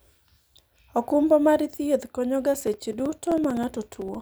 okumba mar thieth konyo ga seche duto ma ng'ato tuo